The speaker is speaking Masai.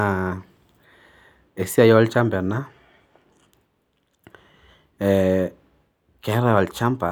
naa esiai olchamba ena, ee keetai olchamba